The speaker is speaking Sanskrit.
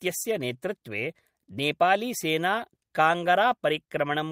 इत्यस्य नेतृत्वे नेपालीसेना काङ्गरापरिक्रमणं